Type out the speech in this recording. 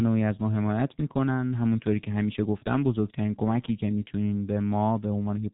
نوعی از ما حمایت میکنن همونطوری که همیشه گفتم بزرگترین کمکی که میتونین به ما به عنوان یک